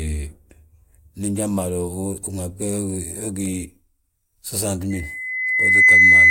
njan malu we gí gbooti ghabi maalu